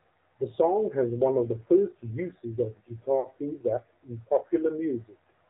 The song has one of the first uses of guitar feedback in popular music.